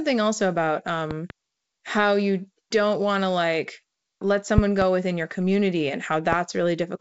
something also about um, how you don't want to like let someone go within your community and how that's really difficult